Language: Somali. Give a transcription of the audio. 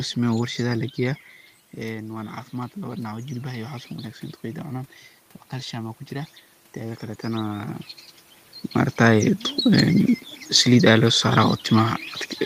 sameyaa warshadaha aya lageyaa, ee wana cafimaad lawada Dinacba ee jilbaha ayey u wanagsantahay duqeyda aya isticmala, calcium aya kujiraa, tedha kalatana ma aragtayee saliid aad lo so sarayee